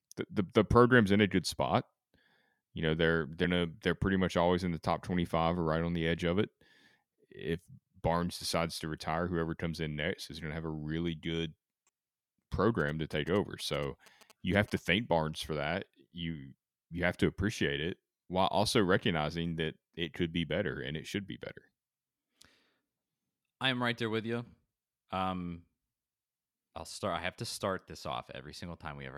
the, the, the program's in a good spot. You know, they're, they're going to, they're pretty much always in the top 25 or right on the edge of it. If Barnes decides to retire, whoever comes in next is going to have a really good program to take over. So you have to thank Barnes for that. You you have to appreciate it while also recognizing that it could be better and it should be better. I am right there with you. Um, I'll start. I have to start this off every single time we ever